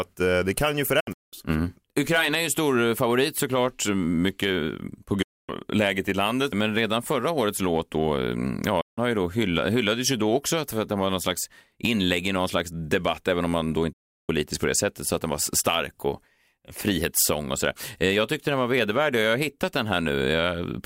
att eh, det kan ju förändras. Mm. Ukraina är ju stor favorit såklart, mycket på grund av läget i landet. Men redan förra årets låt då, ja har ju då hylla, hyllades ju då också för att den var någon slags inlägg i någon slags debatt, även om man då inte politisk på det sättet, så att den var stark och frihetssång och sådär. Eh, jag tyckte den var vedervärdig och jag har hittat den här nu. Jag